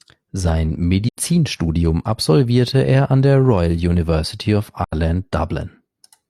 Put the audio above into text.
Sein Medizinstudium absolvierte er an der Royal University of Ireland, Dublin.